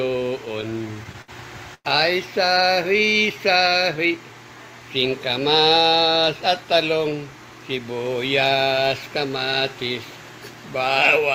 doon ay sari-sari singkamas at talong sibuyas kamatis bawang